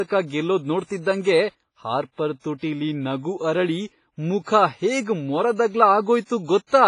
ಪದಕ ಗೆಲ್ಲೋದ್ ನೋಡ್ತಿದ್ದಂಗೆ ಹಾರ್ಪರ್ ತುಟಿಲಿ ನಗು ಅರಳಿ ಮುಖ ಹೇಗ್ ಮೊರದಗ್ಲ ಆಗೋಯ್ತು ಗೊತ್ತಾ!